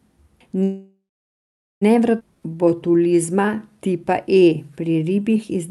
Nevrotoksin botulizma tipa E pri ribjih